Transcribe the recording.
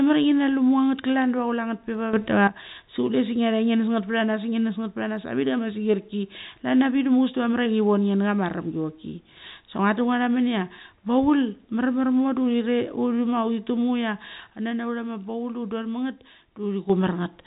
na lumuna nget klan deva chule angot angot oar va vet da sa chule sa ngth chia ngi mas nget per vanas avik de kama sekirki. Klan avik de muchaves de ngthri von nge nachama arengi choki. Sa ngoadi ngovaramen chia, baul de marmar mo ut tumu chia nana uthama baul da udon mit nget da uchri komar nget